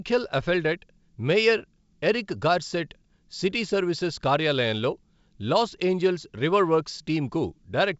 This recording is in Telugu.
Michael Afeldt, Mayor Eric Garcetti City Services కార్యాలయంలో Los Angeles River Works team కు